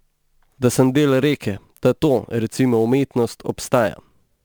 Da sem del reke, da to, recimo umetnost, obstaja.